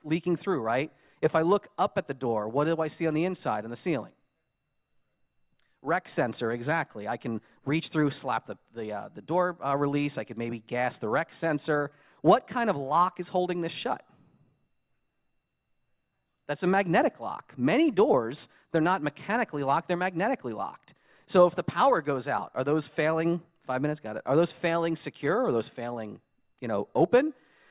leaking through, right? If I look up at the door, what do I see on the inside, and the ceiling? REX sensor, exactly. I can reach through, slap the, the, uh, the door uh, release. I could maybe gas the REX sensor. What kind of lock is holding this shut? That's a magnetic lock. Many doors, they're not mechanically locked, they're magnetically locked. So if the power goes out, are those failing, five minutes, got it, are those failing secure? Are those failing, you know, open?